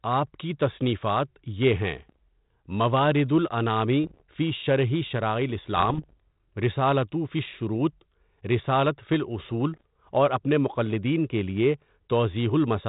آپ کی تصنیفات یہ ہیں: مَوَارِدُ الْاَنَامِ فِی شَرْحِ شَرَائِعِ الْاِسْلَام، رِسَالَۃُ فِی الشُّرُوط، رِسَالَۃ فِی الْاُصُول اور اپنے مقلدین کے لیے تَوْضِیْحُ الْمَسَائِل۔